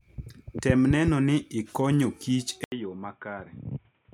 Tem neno ni ikonyo kich e yo makare.